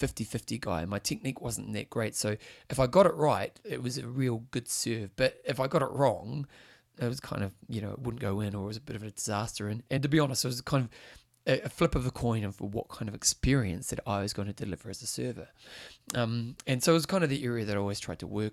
50 50 guy. My technique wasn't that great. So if I got it right, it was a real good serve. But if I got it wrong, it was kind of, you know, it wouldn't go in or it was a bit of a disaster. And, and to be honest, it was kind of a flip of the coin of what kind of experience that I was going to deliver as a server. Um, and so it was kind of the area that I always tried to work